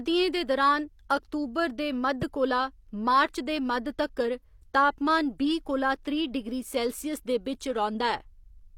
दे दुरान अक्टूबर दे मद्ध कोला मार्च दे मद्ध तक्कर तापमान बीह् कोला त्रीह् डिग्री सेल्सियस दे बिच्च रौंह्दा ऐ।